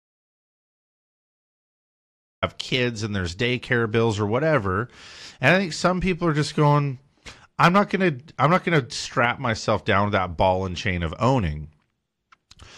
have kids and there's daycare bills or whatever. And I think some people are just going I'm not going to I'm not going to strap myself down to that ball and chain of owning.